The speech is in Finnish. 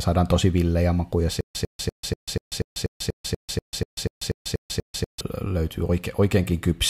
saadaan tosi villejä makuja sieltä, löytyy oike, oikeinkin kypsiä,